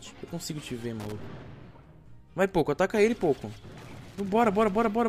Eu consigo te ver, maluco. Vai, pouco, ataca ele, pouco. Bora, bora, bora, bora,